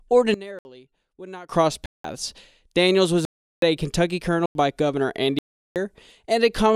ordinarily, would not cross paths. Daniels was a Kentucky colonel by Governor Andy Beshear and a